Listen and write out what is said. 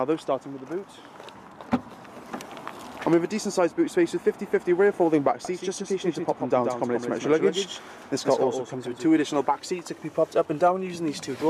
though, starting with the boot. And we have a decent sized boot space with 50-50 rear folding back seats just in case you need to pop them down to accommodate some extra luggage. This car also comes with two additional back seats that can be popped up and down using these two